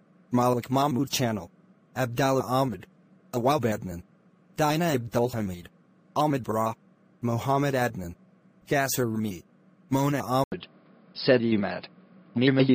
Malik Mahmoud channel. Abdallah Ahmed. Awab Adnan. Dina Abdul Hamid. Ahmed Bra. Mohammed Adnan. Gasser Rami. Mona Ahmed. Said Imad. Mima